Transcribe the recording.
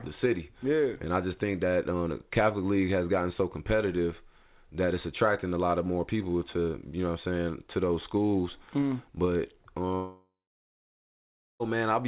the city. Yeah. And I just think that um, the Catholic League has gotten so competitive that it's attracting a lot of more people to you know what I'm saying to those schools. Mm. But um, man. I'll be